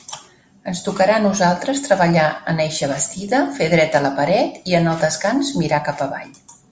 Ens tocarà a nosaltres treballar en eixa bastida, fer dreta la paret i en el descans mirar cap avall.